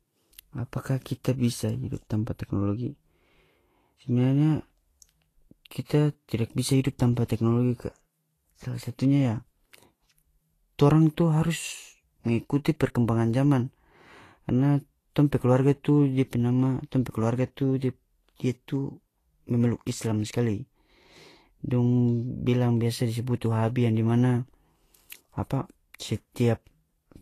Apakah kita bisa hidup tanpa teknologi sebenarnya kita tidak bisa hidup tanpa teknologi sala satunya ya torang tu harus mengikuti perkembangan zaman karna tong pe keluarga tu dia pe nama tong pe keluarga tu dia dia tu memeluk islam skali dong bilang biasa disebut wahabi yang di mana apa setiap